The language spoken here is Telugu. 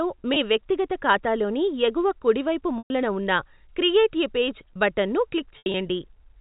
మీ వ్యక్తిగత ఖాతాలోని ఎగువ కుడివైపు మూలన ఉన్న క్రియేట్ ఎ పేజ్ బటన్ను క్లిక్ చేయండి.